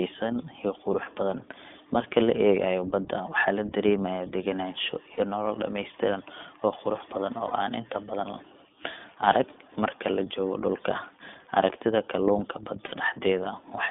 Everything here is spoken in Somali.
iyo qurux badan. Marka la eegayo badda, waxaa la dareemayaa degenaansho, iyo nolol dhameystiran oo qurux badan oo aan inta badan arag marka la joogo dhulka. Aragtida kalluunka badda dhexdeeda waxay